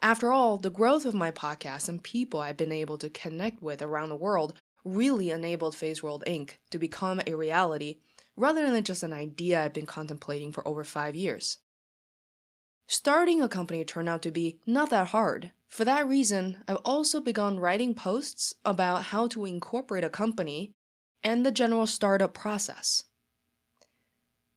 After all, the growth of my podcast and people I've been able to connect with around the world really enabled FeiWorld Inc. to become a reality rather than just an idea I've been contemplating for over five years. Starting a company turned out to be not that hard. For that reason, I've also begun writing posts about how to incorporate a company and the general startup process.